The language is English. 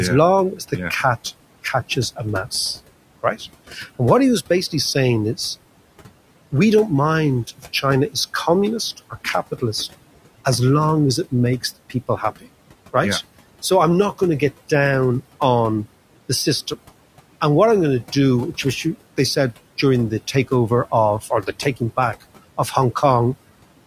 yeah. long as the yeah. cat catches a mouse. Right. And what he was basically saying is we don't mind if China is communist or capitalist as long as it makes the people happy, right? Yeah. So I'm not going to get down on the system. And what I'm going to do, which, they said during the takeover of, or the taking back of Hong Kong,